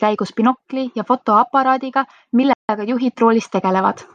käigus binokli ja fotoaparaadiga, millega juhid roolis tegelevad.